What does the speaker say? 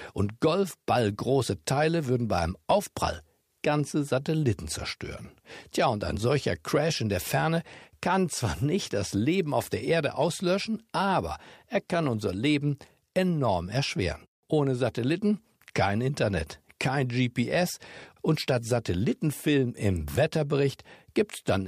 Und Golfballgroße Teile würden bei einem Aufprall ganze Satelliten zerstören. Tja, und ein solcher Crash in der Ferne kann zwar nicht das Leben auf der Erde auslöschen, aber er kann unser Leben enorm erschweren. Ohne Satelliten kein Internet, kein GPS und statt Satellitenfilm im Wetterbericht gibt's dann